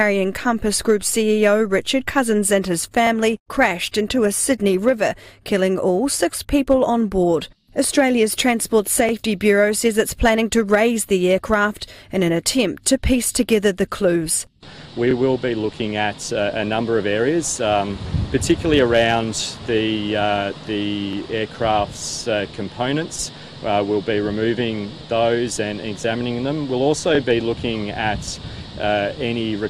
carrying Compass Group CEO Richard Cousins and his family crashed into a Sydney river, killing all six people on board. Australia's Transport Safety Bureau says it's planning to raise the aircraft in an attempt to piece together the clues. We will be looking at uh, a number of areas, um, particularly around the, uh, the aircraft's uh, components. Uh, we'll be removing those and examining them. We'll also be looking at uh, any